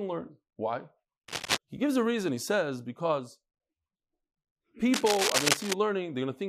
learn. Why? He gives a reason. He says because people are going to see you learning. They're going to think